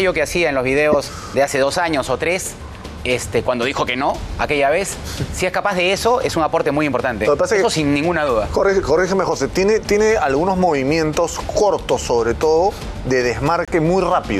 que hacía en los videos de hace dos años o tres, este, cuando dijo que no aquella vez, si es capaz de eso, es un aporte muy importante. Eso sin ninguna duda. Corrige, corrígeme, José. Tiene, tiene algunos movimientos cortos, sobre todo, de desmarque muy rápido.